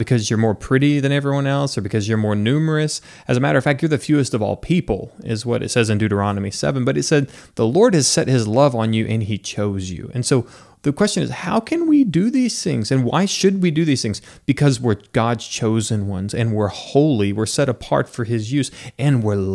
because you're more pretty than everyone else or because you're more numerous. As a matter of fact, you're the fewest of all people, is what it says in Deuteronomy 7. But it said, The Lord has set his love on you, and he chose you. And so, the question is, how can we do these things and why should we do these things? Because we're God's chosen ones and we're holy, we're set apart for His use, and we're